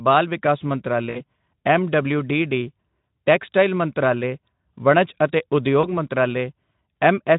ਬਾਲ ਵਿਕਾਸ ਮੰਤਰਾਲੇ MWDD, textile ਮੰਤਰਾਲੇ, ਵਣਜ ਅਤੇ ਉਦਯੋਗ ਮੰਤਰਾਲੇ,